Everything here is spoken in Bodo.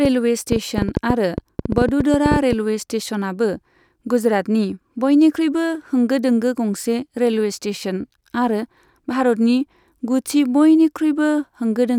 रेलवे स्टेशन आरो बड'दरा रेलवे स्टेशनआबो गुजरातनि बयनिख्रुइबो होंगो दोंगो गंसे रेलवे स्टेशन आरो भारतनि गुथि बयनिख्रुइबो होंगो